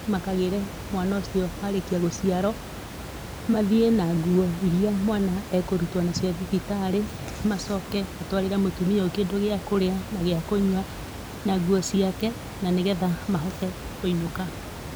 makagĩre mwana ũcio warĩkia gũciarwo mathiĩ na ngũo irĩa mwana ekũrutwo nacio thibitarĩ macoke matwarĩre mũtumia ũyũ kĩndũ gĩa kũrĩa na gĩa kũnyua na nguo ciake na nĩgetha mahote kũinũka.